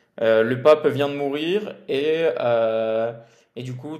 euh, le pape vient de mourir et euh, et du coup